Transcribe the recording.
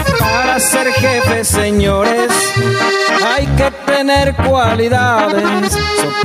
Para ser jefe, señores, hay que tener cualidades,